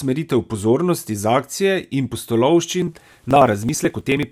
preusmeritev pozornosti z akcije in pustolovščin na razmislek o temi